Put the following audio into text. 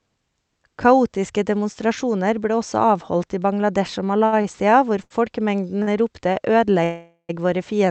Kaotiske demonstrasjoner ble også avholdt i Bangladesh og Malaysia, hvor folkemengdene ropte «ødelegg våre